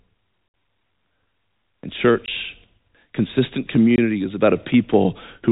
And church, consistent community is about a people who